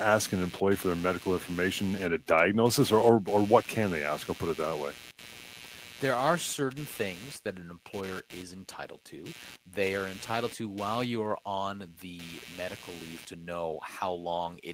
ask an employee for their medical information and a diagnosis, or, or, or what can they ask? I'll put it that way. There are certain things that an employer is entitled to. They are entitled to, while you are on the medical leave, to know how long it